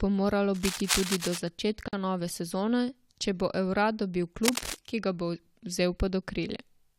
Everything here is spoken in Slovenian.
bo moralo biti tudi do začetka nove sezone, če bo Evra dobil klub, ki ga bo vzel pod okrilje.